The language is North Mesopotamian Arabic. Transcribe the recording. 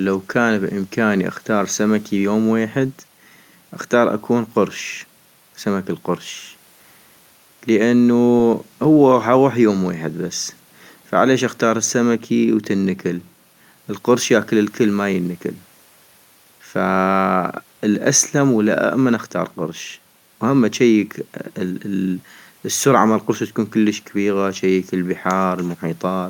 لو كان بإمكاني اختار سمكي يوم ويحد اختار اكون قرش ، سمك القرش - لانو هو غاح اغوح يوم ويحد بس ، فعليش اختار السمكي وتنكل، القرش يأكل الكل وما ينكل- فالاسلم والائمن اختار قرش، وهم اجيك ، السرعة مال قرش تكون كلش كبيغة اجيك البحار المحيطات،